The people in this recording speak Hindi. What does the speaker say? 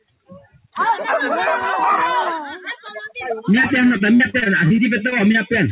मैं सेम नहीं था मैं पेन आधी जी पे तो हमें आपन